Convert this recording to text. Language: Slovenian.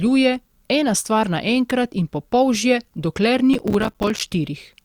nadaljuje, ena stvar naenkrat in po polžje, dokler ni ura pol štirih.